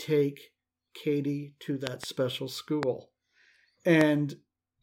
take Katie to that special school, and